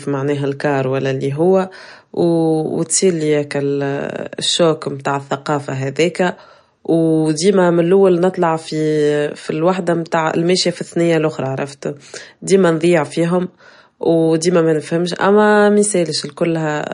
معناها الكار ولا إللي هو وتسيل يكا الشوك متاع الثقافة هاذاكا وديما من الأول نطلع في الوحدة متاع الماشية في الثانية الأخرى عرفتم ديما نضيع فيهم وديما ما نفهمش أما مثالي كلها